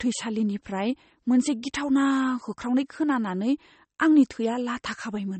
गोथैसालिनिफ्राय मोनसे गिथावना होख्रावनाय खोनानानै आंनि थैया लाथा खाबायमोन।